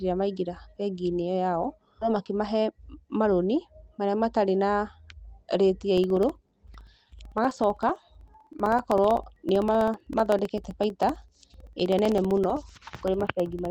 ĩrĩa maingĩra bengi-inĩ ĩyo yao, makĩmahe marũni marĩa matarĩ na rĩti ya igũrũ, magacoka magakorwo nĩo mathondekete bainda ĩrĩa nene mũno kũrĩ mabengi